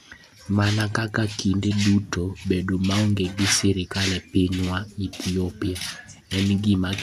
Mana kaka kinde duto, bedo maonge gi sirkal e pinywa (Ethiopia) en gima